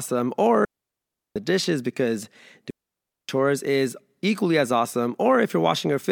awesome, or the dishes because chores is equally as awesome. Or if you're washing your